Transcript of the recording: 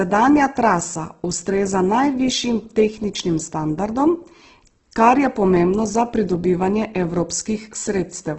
Sedanja trasa ustreza najvišjim tehničnim standardom, kar je pomembno za pridobivanje evropskih sredstev.